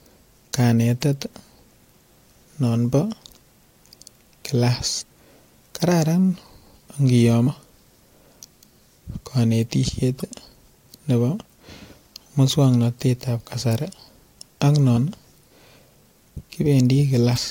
kanetishet non bo kilass kararan ngiyom konetisiet nebo muswongnotet ap kasari ak non kibendi kilass